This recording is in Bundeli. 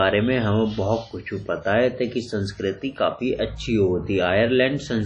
बारे में हमें बहुत कुछ पता है इत्ते की संस्कृति काफी अच्छी होत ही। आयरलैंड